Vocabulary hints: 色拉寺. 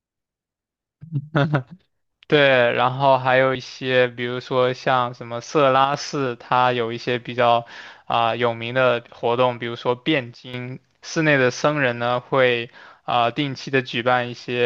对，然后还有一些，比如说像什么色拉寺，它有一些比较啊、有名的活动，比如说辩经，寺内的僧人呢会啊、定期的举办一些